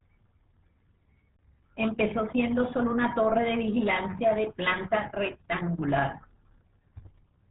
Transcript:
Empezó siendo sólo una torre de vigilancia de planta rectangular.